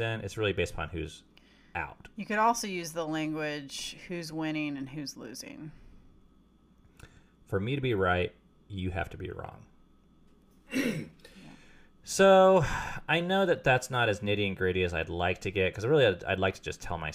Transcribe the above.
in, it's really based upon who's out. You could also use the language who's winning and who's losing. For me to be right, you have to be wrong. So I know that that's not as nitty and gritty as I'd like to get because really I'd, I'd, like to just tell my